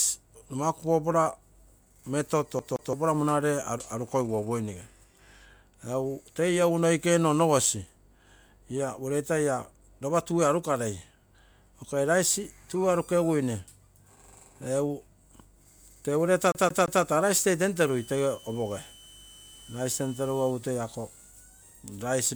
nomaku poupa metals fourplay munare arukogiguo buinuge, toi egu noikeino onogosi, ia ureita, ia lopa tue arukarei, mokai rice tue arukeguine egu tee ureita tee rice toi temterui ege opoge, rice temterugu egu toi ako rice